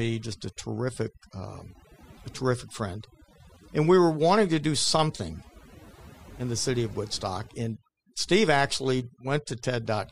me, just a terrific, um, a terrific friend. And we were wanting to do something in the city of Woodstock, and Steve actually went to TED.com,